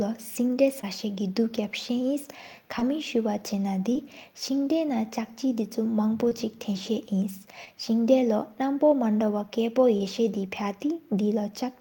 ལོ་ སིང་ དེ་ ས་ཤ་གི། དུ་ ཁབ་ ས་ ཨིན་ ཁ་མི་ སུ་བ་ ཆེ་ ན་ དེ། སིང་ དེ་ ན་ ལྕགས་ཆི་ ལོ་ཚེར་ མང་པོ་ ཅིག ཐེན་ ས་ ཨིན་ སིང་ དེ་ ལོ་ ནམ་ ཕོ་ མང་ ད་འོ། ཀཔོ་ ཡེཤའི་ དེ་ ཕྱ་ ཏི་ དེ་ ལོ། ལྕགས་ཆི་